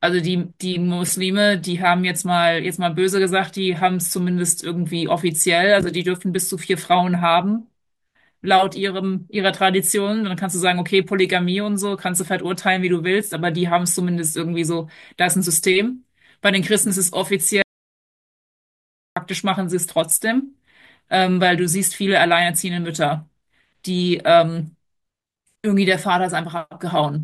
also die, die Muslime, die haben jetzt mal, jetzt mal böse gesagt, die haben es zumindest irgendwie offiziell, also die dürfen bis zu vier Frauen haben laut ihrem, ihrer Tradition. Dann kannst du sagen, okay, Polygamie und so, kannst du verurteilen, wie du willst, aber die haben es zumindest irgendwie so, da ist ein System. Bei den Christen ist es offiziell faktisch machen sie es trotzdem, ähm, weil du siehst viele alleinerziehende Mütter, die ähm, irgendwie der Vater ist einfach abgehauen.